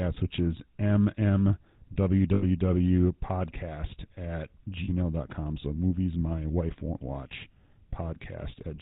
which is mmwwwpodcast at gmail.com. So movies my wife won't watch podcast at